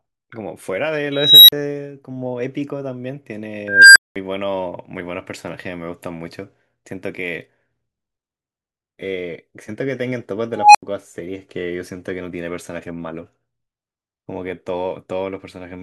como fuera del OST como épico también, tiene buenos, muy buenos personajes, me gustan mucho. Siento que Eh, siento que tengan topas de pocas series que yo siento que no tiene personajes malos. Como que todo, todos los personajes me